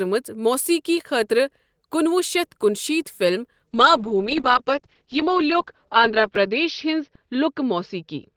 کٕرمٕژ موٗسیقی خٲطرٕ کُنوُہ شیتھ کُنشیت فلم ماں بھوٗمی باپتھ یمو لیوٚکھ آندرا پردیش ہِنٛز لُکہٕ موٗسیقی.